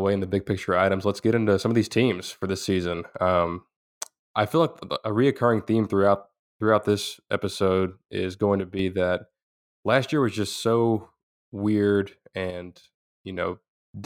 way and the big picture items, let's get into some of these teams for this season. Um, I feel like a reoccurring theme throughout throughout this episode is going to be that last year was just so weird and you know